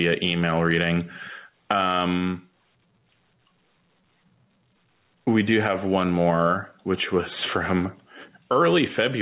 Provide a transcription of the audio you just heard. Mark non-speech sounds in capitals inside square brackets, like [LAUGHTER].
the uh, email reading. Um, we do have one more, which was [LAUGHS] from early